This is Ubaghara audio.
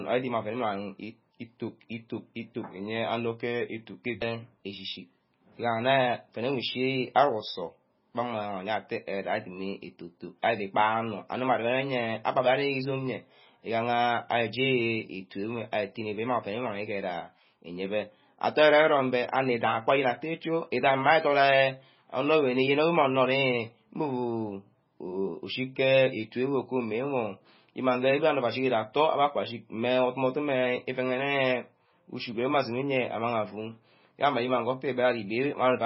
meh ouen wor amang itud, itude, itude ayeah ke etu ke etu eshi-shi igaha nne ayeah ke eshi shi igaha nne ngu shi abeh ku usor, igaha atteh gadimi atutu gba anor anim yene abara izome ye igaha ari je ituewe ari tene meh ga iyebeh. Adirn ero-rome beh anidagi akwa ayene atteh cho abbe adot re anor wor nni, beh meh ewe oh imange obio onor abba ashi gor abbe ka adhi mmeh odu-dumor onor ke iueghehe nne udsige ewe auegnimeh amang afu gamah ayen ma ngee otu ari abeg ewe